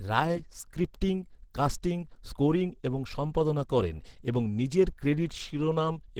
রায় scripting, casting, scoring এবং সম্পাদনা করেন এবং নিজের ক্রেডিট শিরোনাম